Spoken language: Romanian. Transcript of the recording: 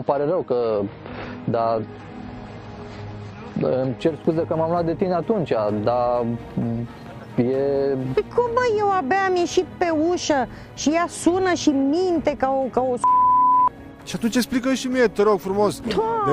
pare rău că... Dar îmi cer scuze că m-am luat de tine atunci, dar e... Păi cum, bă, eu abia am ieșit pe ușă și ea sună și minte ca o, ca o și atunci explică și mie, te rog frumos, Doamne,